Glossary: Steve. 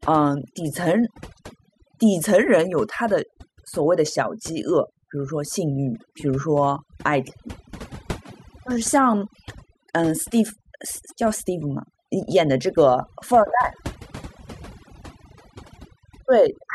嗯，底层底层人有他的所谓的小饥饿，比如说性欲，比如说爱情，就是像嗯，Steve 叫 Steve 嘛，演的这个富二代，对他